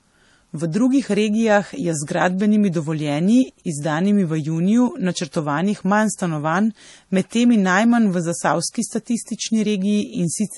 V drugih regijah je z gradbenimi dovoljenji, izdanimi v juniju, načrtovanih manj stanovanj, med temi najmanj v zasavski statistični regiji, in sicer